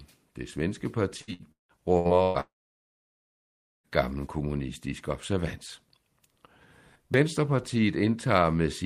det svenske parti rummer gammel kommunistisk observans. Venstrepartiet indtager med